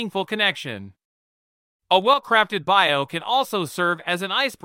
connection. A well crafted bio can also serve as an